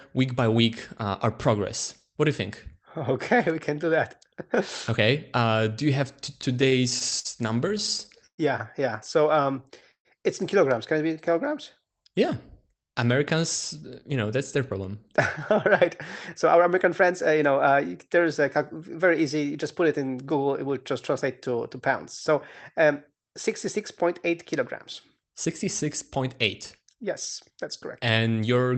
week by week uh, our progress. What do you think? Okay, we can do that. okay. Uh, do you have today's numbers? Yeah, yeah. So um, it's in kilograms. Can it be in kilograms? Yeah. Americans, you know, that's their problem. All right. So our American friends, uh, you know, uh, there's a very easy. You just put it in Google. It will just translate to to pounds. So um, sixty-six point eight kilograms. Sixty-six point eight. Yes, that's correct. And your